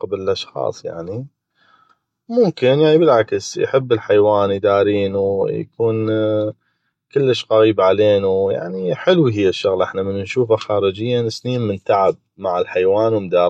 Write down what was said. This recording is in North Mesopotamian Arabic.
قبل الاشخاص يعني ممكن يعني بالعكس يحب الحيوان يدارينو يكون كلش قغيب علينو حلوي هاي الشغله من نشوفه خارجيا سنين من تعب مع الحيوان